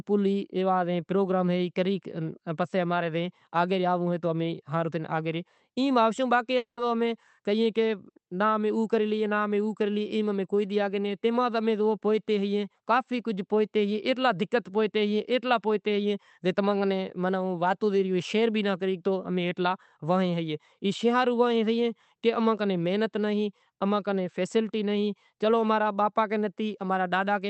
با نے منگائے کیدہو کہ ای سوکرو ریو تمیں ہر طرح ایناں بھنڑائو، تمیں غریبی سو تماں آگر کیم نیں کرے شگو، ای مار بار نی وات نتھی اے غریب خاندان تعلق راکھے ؟غریب خاندان تھیں ایئاں نو واسطو اہے تو عام مانڑاں نو بیزے رو بھنڑیل ہوشے تو آگر نکرشے۔ تو ای ماستر ہتو موں نیں سوٹھے نمونے تھیں بھنڑائے آگر لانڑ نی کوشش کری کیدہو کہ بھائی توں ماں را ڈیکرا بھنڑیس تو تم آگے نکریش تنیں بھنڑی ڈیکھانڑنڑو اے۔ تاں رے پریوار میں کوئی بھنڑیل نائیں تاں رے پریوار میں کوئی ایوو ہمزنڑ واڑو مانڑو نائین۔